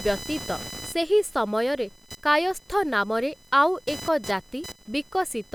ବ୍ୟତୀତ ସେହି ସମୟରେ କାୟସ୍ଥ ନାମରେ ଆଉଏକ ଜାତି ବିକଶିତ